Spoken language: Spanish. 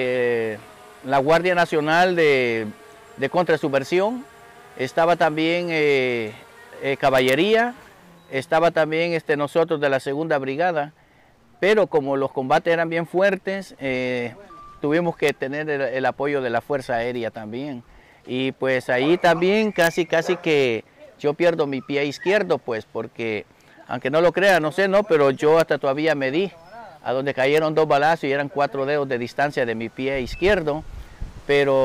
eh, la Guardia Nacional de, de Subversión, estaba también eh, Caballería, estaba también este, nosotros de la Segunda Brigada pero como los combates eran bien fuertes, eh, tuvimos que tener el, apoyo de la Fuerza Aérea también. Y pues ahí también casi, casi que yo pierdo mi pie izquierdo, pues, porque, aunque no lo crea, no sé, no, pero yo hasta todavía me di a donde cayeron dos balazos y eran cuatro dedos de distancia de mi pie izquierdo, pero